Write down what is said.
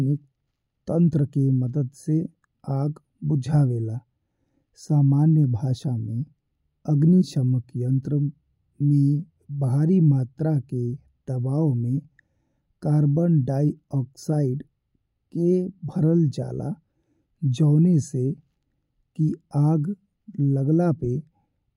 तंत्र के मदद से आग बुझावे ला। सामान्य भाषा में अग्निशामक यंत्र में भारी मात्रा के दबाव में कार्बन डाइऑक्साइड के भरल जाला। जौने से कि आग लगला पे